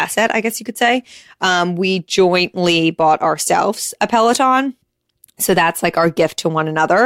asset, I guess you could say. Um, we jointly bought ourselves a Peloton. So that's like our gift to one another.